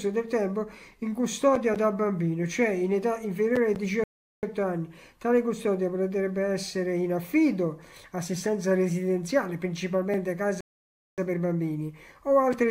del tempo in custodia da bambino, cioè in età inferiore ai 18 anni. Tale custodia potrebbe essere in affido, assistenza residenziale, principalmente casa per bambini, o altre